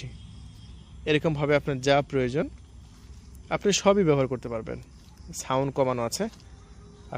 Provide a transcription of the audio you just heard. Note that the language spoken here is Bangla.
এরকমভাবে আপনার যা প্রয়োজন আপনি সবই ব্যবহার করতে পারবেন সাউন্ড কমানো আছে